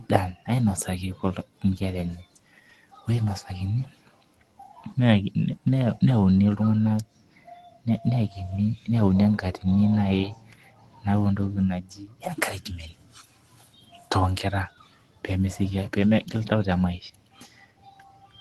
sidan iinosaki inkera enye, ainosaki neyauni iltunganak neekini, neyauni enkatini neau entoki naji encouragement too inkera peemegil iltau te imaisha,